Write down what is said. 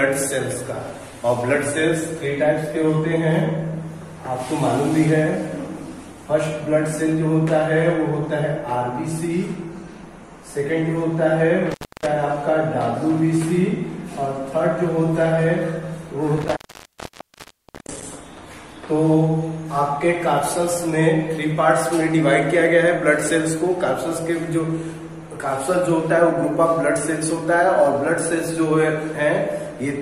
blood cells का और blood cells three types के होते हैं आपको मालूम भी है फर्स्ट ब्लड सेल जो होता है वो होता है आरबीसी सेकेंड जो होता है वो है आपका डब्ल्यूबीसी और थर्ड जो होता है वो तो आपके कैप्सल्स में थ्री पार्ट्स में डिवाइड किया गया है ब्लड सेल्स को कैप्सल्स के जो कैप्सल जो होता है वो ग्रुप ऑफ ब्लड सेल्स होता है और ब्लड सेल्स जो है ये